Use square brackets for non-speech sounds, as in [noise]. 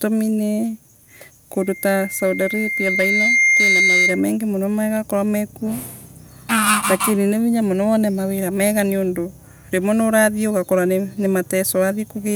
gitumi ni ta kundu ta Saudi arabia thaino, kwina mawira mengi muno marakorwa mekuo. [noise] Lakini ni vinya muno wone mawira mega niundu rimwe niurathie ugakora ni mateso wathie kugira.